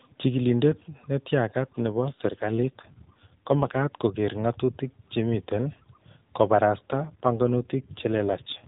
Chikilindet netyakat nebo serikaliit komagat kokeer ng'atutik chemiten , kobarasta panganutik chelelach